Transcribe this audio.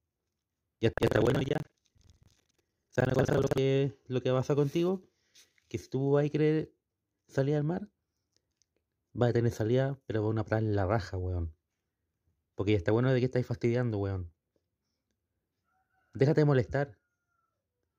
¿Ya está bueno ya? ¿Sabes una cosa lo que, lo que pasa contigo? Que si tú vas a querer salir al mar, vas a tener salida, pero va a una en la raja, weón. Porque ya está bueno de que estáis fastidiando, weón. Déjate de molestar.